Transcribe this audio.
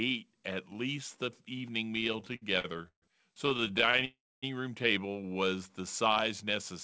ate at least the evening meal together, so the dining room table was the size necessary